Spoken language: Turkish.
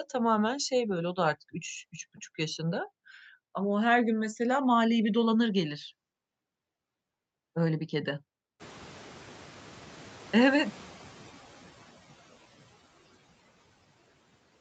da tamamen şey böyle o da artık üç, üç buçuk yaşında. Ama o her gün mesela mahalleyi bir dolanır gelir öyle bir kedi. Evet.